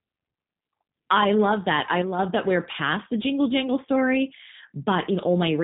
I love that. I love that we're past the jingle jangle story, but in all my